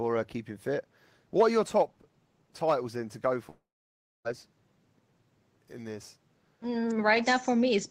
for uh, keeping fit. What are your top titles then to go for guys? In this, mm, right now for me is